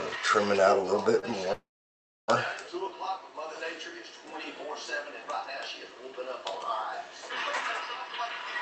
trim it out a little bit more